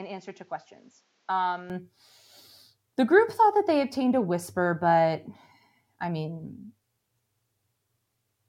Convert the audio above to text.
in answer to questions. Um, the group thought that they obtained a whisper, but I mean,